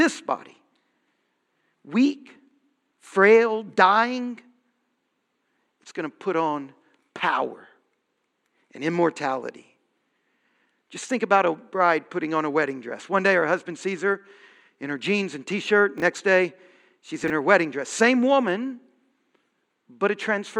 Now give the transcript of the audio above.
this body. Weak, frail, dying it's going to put on power and immortality. Just think about a bride putting on a wedding dress. One day her husband sees her in her jeans and t shirt. Next day, she's in her wedding dress. Same woman, but a